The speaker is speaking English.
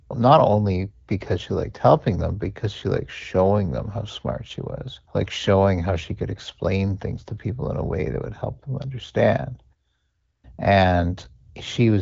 Not only because she liked helping them, because she liked showing them how smart she was, like showing how she could explain things to people in a way that would help them understand. And she was